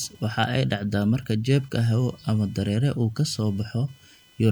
waxa ay dhacdaa marka jeebka hawo ama dareere uu ka soo baxo